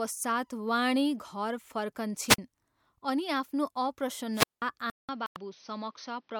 वाणी घर फर्कन्छिन् अनि आफ्नो अप्रसन्नता आमाबाबुसमक्ष